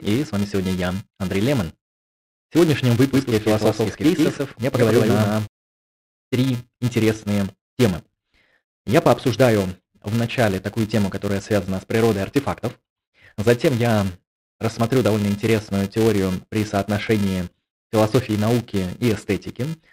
и с вами сегодня я, Андрей Лемон. В сегодняшнем выпуске философских кейсов я поговорю на три интересные темы. Я пообсуждаю в начале такую тему, которая связана с природой артефактов. Затем я рассмотрю довольно интересную теорию при соотношении философии науки и эстетики.